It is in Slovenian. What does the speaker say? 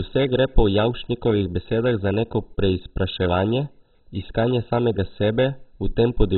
vseh gre po Javšnikovih besedah za neko preizpraševanje, iskanje samega sebe v tem